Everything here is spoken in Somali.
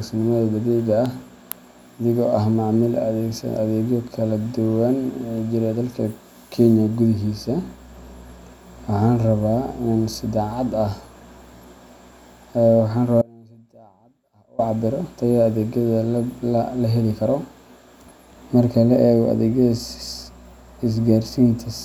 deeqsinimada dabiiciga ah. Anigoo ah macaamiil adeegsaday adeegyo kala duwan oo ka jira gudaha dalka Kenya, waxaan rabaa inaan si daacad ah cabbiro tayada adeegyada la heli karo. Marka la eego adeegyada isgaarsiinta